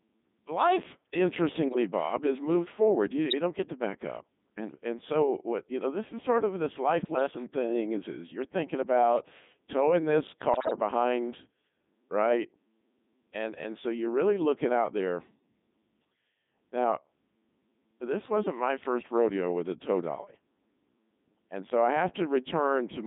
life, interestingly, Bob, is moved forward. You, you don't get to back up. And, and so what you know this is sort of this life lesson thing is, is you're thinking about towing this car behind right and and so you're really looking out there now this wasn't my first rodeo with a tow dolly and so I have to return to